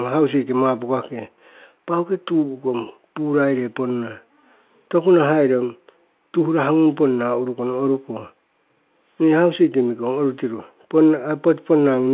hausiki mapukake, pauki tu'ukong puraire ponna. Toku nahairong tuhrah ngung ponna urukono, oruko, ni hausiki mi'ikong oritiru, ponna, a poti ponna ngi